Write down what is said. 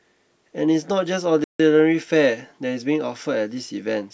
and it is not just ordinary fare that is being offered at these events